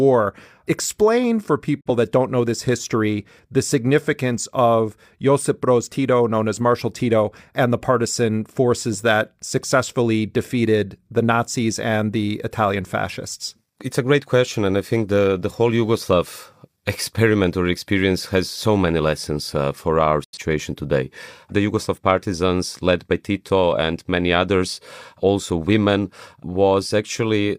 war, explain for people that don't know this history the significance of Josip Broz Tito, known as Marshal Tito, and the partisan forces that successfully defeated the Nazis and the Italian fascists? It's a great question, and I think the, the whole Yugoslav experiment or experience has so many lessons uh, for our situation today. The Yugoslav partisans, led by Tito and many others, also women, was actually